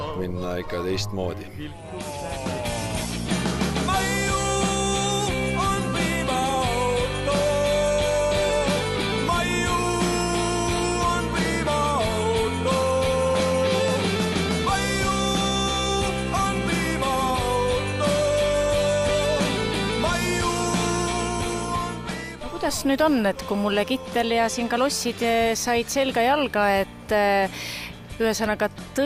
minna ikka teistmoodi. kuidas nüüd on, et kui mulle kittel ja siin kalossid said selga-jalga, et äh, ühesõnaga